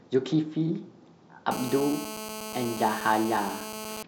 Zulkifli Abdul and Yahaya